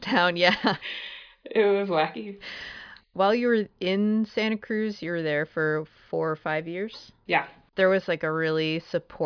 town. Yeah, it was wacky while you were in Santa Cruz, you were there for four or five years. Yeah. There was like a really supportive